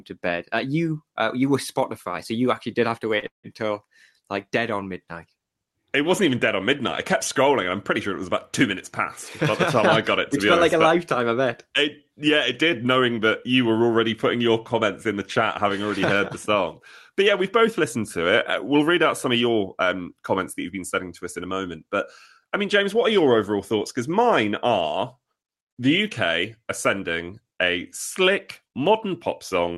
to bed. Uh, you, uh, you were Spotify, so you actually did have to wait until like dead on midnight it wasn't even dead on midnight. I kept scrolling, and I'm pretty sure it was about two minutes past by the time I got it. To Which be felt honest. like a lifetime, I bet. It, yeah, it did. Knowing that you were already putting your comments in the chat, having already heard the song. But yeah, we've both listened to it. Uh, we'll read out some of your um, comments that you've been sending to us in a moment. But I mean, James, what are your overall thoughts? Because mine are the UK ascending a slick modern pop song